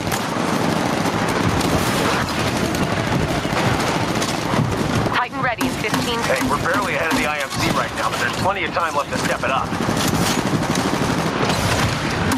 Titan ready in 15 seconds. Hey, we're barely ahead of the IMC right now, but there's plenty of time left to step it up.